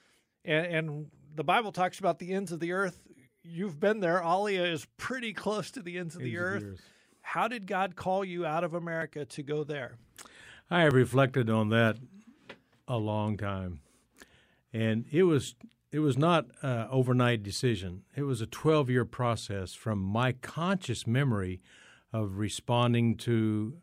And, and, the Bible talks about the ends of the earth. You've been there. Alia is pretty close to the ends of, ends earth. of the earth. How did God call you out of America to go there? I have reflected on that a long time. And it was it was not an overnight decision. It was a 12 year process from my conscious memory of responding to